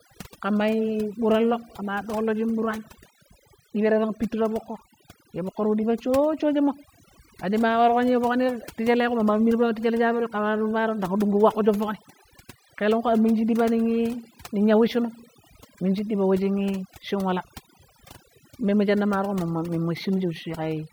ƙammaiii ɓuran loo ƙema aɗɗuƙo loo shi ɓurani ;dibai tarang pittu ta foƙƙo ya foƙƙo ta yu ɗiba shshenmol mandi ma warƙon ya foƙni ti shele ƙo ƙe ma illiƙeƙo ndang dunƙo wagƙucho foƙni ƙelanƙu a minji ɗipa ning yawecchinum minji ɓara we shin wala,